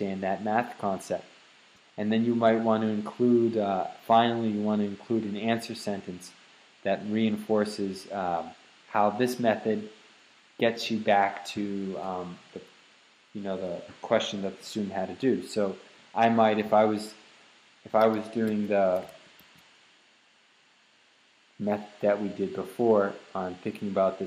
that math concept. And then you might want to include, uh, finally, you want to include an answer sentence that reinforces um, how this method gets you back to um, the, you know, the question that the student had to do. So I might, if I was, if I was doing the method that we did before on thinking about this